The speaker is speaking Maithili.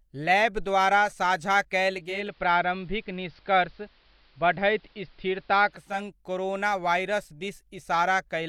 लैब द्वारा साझा कयल गेल प्रारम्भिक निष्कर्ष, बढ़ैत स्थिरताक सङ्ग कोरोना वायरस दिस इसारा